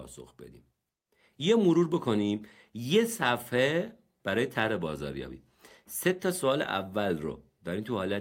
پاسخ بدیم یه مرور بکنیم یه صفحه برای طرح بازاریابی سه تا سوال اول رو داریم تو حالتی